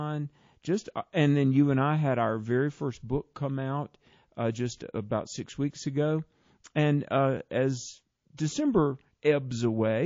Just uh, and then you and I had our very first book come out uh, just about six weeks ago. And uh, as December ebbs away,